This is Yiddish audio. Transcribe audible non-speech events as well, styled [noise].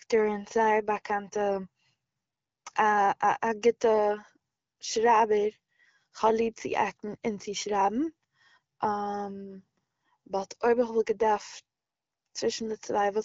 אקטאר און זייער באקאנטע א א א גוטע שרייבער, איך האב ליב צו אקטן און צו שרייבן, [hesitation] באט, אויב איך וואלט געדארפט צווישן די צוויי, וואס